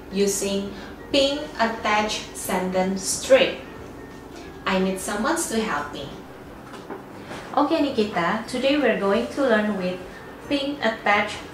using pink attach sentence strip. I need someone to help me. Okay Nikita, today we are going to learn with pink attach